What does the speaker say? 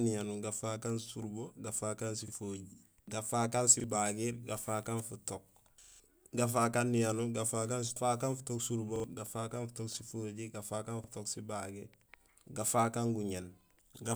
niyanuur, gafaak aan surubo, gafaak aan sifojiir, gafaak aan sibagiir, gafaak aan futook, gafaak aan futook niyanuur, gafaak aan futook surubo, gafaak aan futook sifojiir, gafaak aan futook sibagiir, gafaak aan guñéén,